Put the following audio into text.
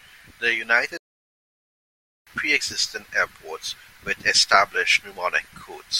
The United pre-existing airports with established mnemonic codes.